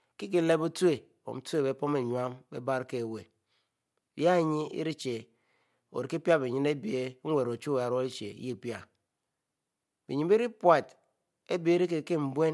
kiekieh ilehboute bon ute biepon nue ute abirikie wuie yahnni irikieh orikieh pie beyinu abie nwuri ochuwue ariruele chie opie beyene pute beyen nieh